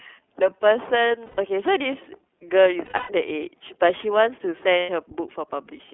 the person okay so this girl is underage but she wants to send her book for publishing